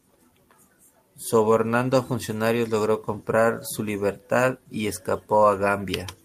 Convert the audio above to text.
Sobornando a funcionarios, logró comprar su libertad y escapó a Gambia.